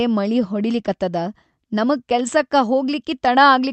ಮಳಿ ಹೊಡಿಲಿಕತ್ತದ ನಮಗ್‌ ಕೆಲ್ಸಕ್ಕ ಹೋಗ್ಲಿಕ್ಕಿ ತಡಾ